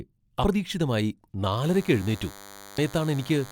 അപ്രതീക്ഷിതമായി നാലരയ്ക്ക് എഴുന്നേറ്റു, സമയത്താണ് എനിക്ക്